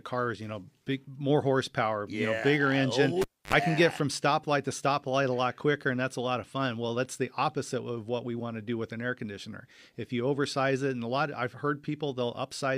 cars, you know, big more horsepower, yeah. you know, bigger engine. Oh, I can get from stoplight to stoplight a lot quicker and that's a lot of fun. Well, that's the opposite of what we want to do with an air conditioner. If you oversize it and a lot I've heard people they'll upsize